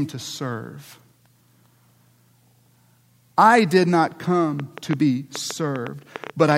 to serve. I did not come to be served, but I